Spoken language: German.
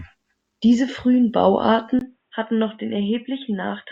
Diese frühen Bauarten hatten noch den erheblichen Nachteil